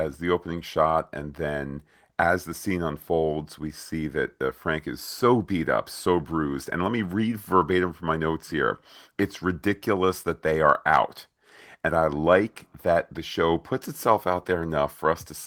as the opening shot, and then as the scene unfolds, we see that uh, Frank is so beat up, so bruised. And let me read verbatim from my notes here. It's ridiculous that they are out. And I like that the show puts itself out there enough for us to